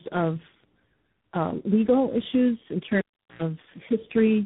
of uh, legal issues, in terms of history,